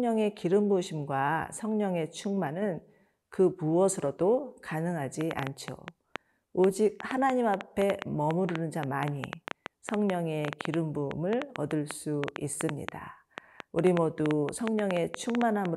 성령의 기름 부심과 성령의 충만은 그 무엇으로도 가능하지 않죠. 오직 하나님 앞에 머무르는 자만이 성령의 기름 부음을 얻을 수 있습니다. 우리 모두 성령의 충만함으로